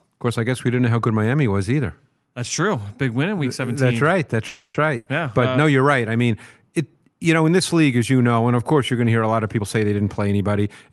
Of course, I guess we didn't know how good Miami was either. That's true. Big win in week 17. That's right. That's right. Yeah. But uh, no, you're right. I mean, it, you know, in this league, as you know, and of course, you're going to hear a lot of people say they didn't play anybody.